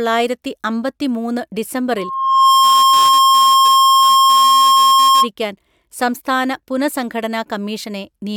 ആയിരത്തിതൊള്ളായിരത്തിഅമ്പത്തിമൂന്ന് ഡിസംബറിൽ ഭാഷാടിസ്ഥാനത്തിൽ സംസ്ഥാനങ്ങൾ രൂപീകരിക്കാൻ സംസ്ഥാന പുനഃസംഘടനാ കമ്മീഷനെ